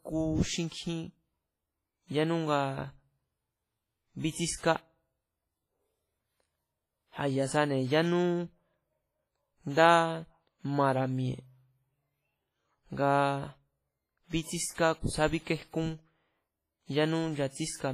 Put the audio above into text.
béjkú xíkjín yánú nga bítsíská a̱ya̱sane̱ yánú ndá mara̱ mi̱e̱, nga bítsíská ku̱ sa bíkéjkún yánú nchatsíska